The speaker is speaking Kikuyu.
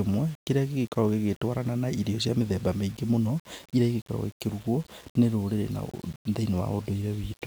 kĩmwe kĩrĩa gĩgĩkoragwo gĩgĩtwarana na irio cia mĩthemba mĩingĩ mũno, irĩa iikoragwo ĩkĩrugwo nĩ rũrĩrĩ thĩiniĩ wa ũndũire witũ.